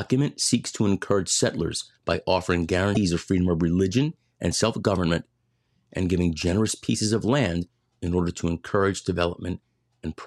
document seeks to encourage settlers by offering guarantees of freedom of religion and self government and giving generous pieces of land in order to encourage development and